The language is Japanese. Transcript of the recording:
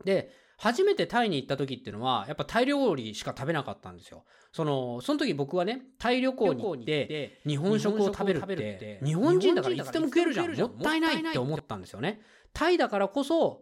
で、初めてタイに行った時っていうのは、やっぱタイ料理しか食べなかったんですよ。その、その時僕はね、タイ旅行に行って、日本食を食べるって、日本人だからいつでも食えるじゃん、もったいないって思ったんですよね。タイだからこそ、